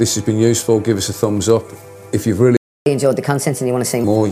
this has been useful, give us a thumbs up. If you've really enjoyed the content and you want to see more,